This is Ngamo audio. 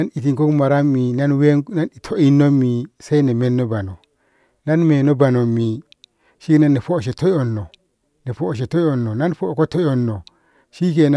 inmeno into'inommi sai inmetu bano na inmeno banommi sai inhoshe to'enno shikenan, na inhoshe to'enno